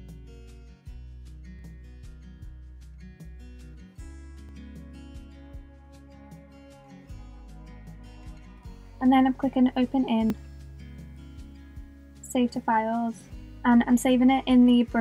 and then I'm clicking open in, save to files, and I'm saving it in the